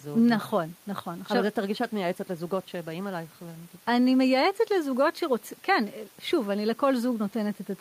הזוג. נכון, נכון. עכשיו, אבל זה תרגיש שאת מייעצת לזוגות שבאים אלייך. אני מייעצת לזוגות שרוצים, כן, שוב, אני לכל זוג נותנת את